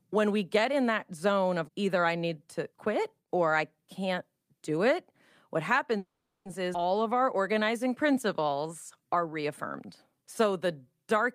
when we get in that zone of either I need to quit or I can't do it, what happens is all of our organizing principles are reaffirmed. So the